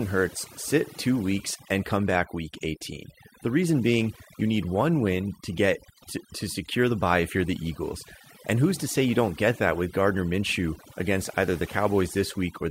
Hurts sit two weeks and come back week 18. The reason being, you need one win to get to, to secure the bye if you're the Eagles. And who's to say you don't get that with Gardner Minshew against either the Cowboys this week or